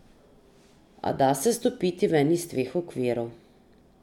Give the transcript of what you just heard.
A da se stopiti ven iz teh okvirov.